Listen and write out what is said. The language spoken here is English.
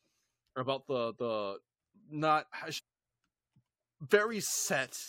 about the the not I shouldn't very set